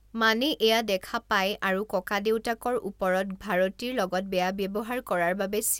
মানে এয়া দেখা পায় আৰু ককাদেউতাকৰ ওপৰত ভাৰতীৰ লগত বেয়া ব্যৱহাৰ কৰাৰ বাবে